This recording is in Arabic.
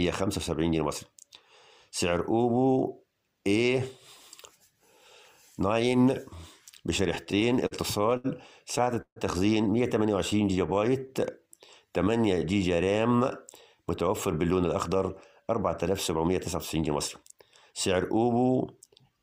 جنيه مصري سعر أوبو اي 9 بشريحتين اتصال سعة التخزين 128 جيجا بايت 8 جيجا رام متوفر باللون الأخضر 4799 جنيه مصري سعر أوبو